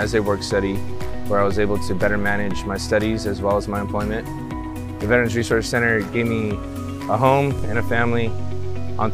as a work study where I was able to better manage my studies as well as my employment the Veterans Resource Center gave me a home and a family on